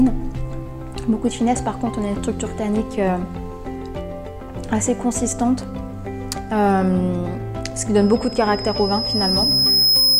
beaucoup de finesse, par contre on a une structure tannique euh, assez consistante, ce qui donne beaucoup de caractère au vin finalement.